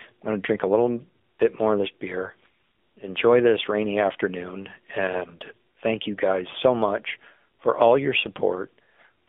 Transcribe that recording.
I'm going to drink a little bit more of this beer. Enjoy this rainy afternoon. And thank you guys so much for all your support,